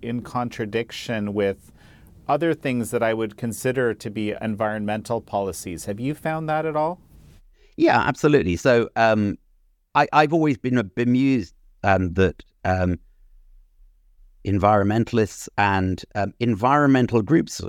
in contradiction with other things that I would consider to be environmental policies have you found that at all yeah absolutely so um, I, have always been bemused um, that um, environmentalists and um, environmental groups,